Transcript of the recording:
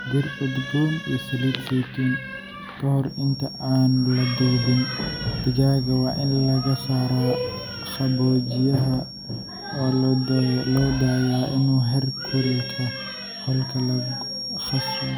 dhir udgoon iyo saliid saytuun. Ka hor inta aan la dubin, digaaga waa in laga saaraa qaboojiyaha oo loo daayaa inuu heerkulka qolka la qabsado,